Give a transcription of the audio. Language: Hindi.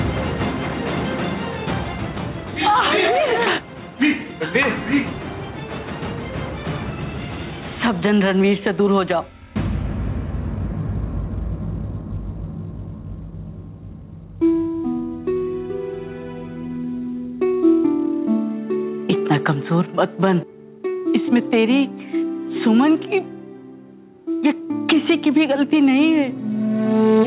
सज्जन रणवीर से दूर हो जाओ इतना कमजोर मत बन इसमें तेरी सुमन की या किसी की भी गलती नहीं है